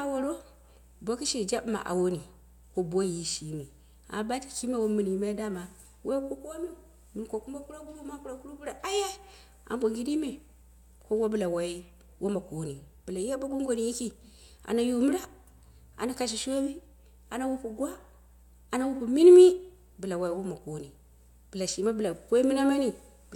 aworo, boki shi jaɓɨma awoni ko boiyi shimi, amma ɓange kime wom mɨn yimai dama woiko komiu, mɨn ko kumbe purogru ma purogu bɨla aye ambon gini me kowa bila wai wom kooni, bɨla yi bo gonggoni yiki ana yu mɨta, ana kashe shoowi ana wupu gwa, ana wupu minmi bɨla wu woma kooni bɨla shima bɨla koi mana mani,